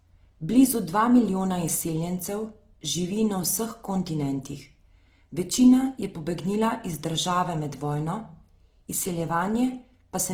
Blizu dva milijona izseljencev živi na vseh kontinentih, večina je pobegnila iz države med vojno, izseljevanje pa se